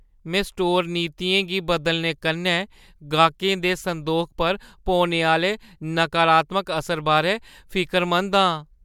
में स्टोर नीतियें गी बदलने कन्नै गाह्कें दे संदोखै पर पौने आह्‌ले नकारात्मक असर बारै फिकरमंद आं।